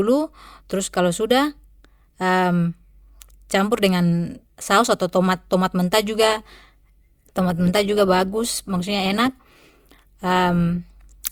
dulu trus kalo sudah campur dengan saos atau tomat tomat mentah juga tomat mentah juga bagus maksudnya enak